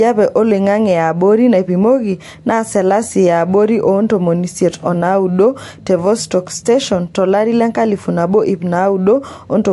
oloing'ang'e e abori naipimoki naa selasi yaabori oontomoni isiet o naado te Vostok Station tolari lenkalifu nabo iip naaudo